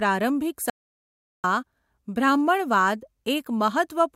પ્રારંભિક સમયગાળામાં બ્રાહ્મણવાદ એક મહત્ત્વપૂર્ણ